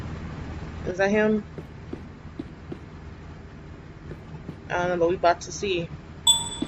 Is that him? I don't know, but we about to see.